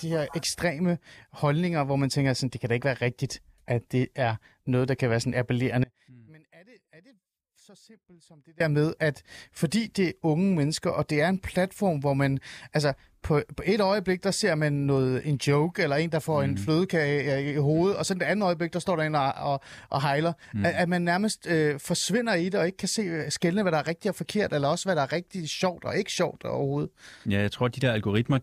de her ekstreme holdninger, hvor man tænker, sådan, det kan da ikke være rigtigt, at det er noget, der kan være sådan appellerende. der med, at fordi det er unge mennesker, og det er en platform, hvor man, altså på, på et øjeblik, der ser man noget, en joke, eller en, der får mm. en flødekage i, i hovedet, og så det andet øjeblik, der står der en og, og, og hejler. Mm. At, at man nærmest øh, forsvinder i det, og ikke kan se øh, skældende, hvad der er rigtigt og forkert, eller også hvad der er rigtig sjovt og ikke sjovt overhovedet. Ja, jeg tror, at de der algoritmer,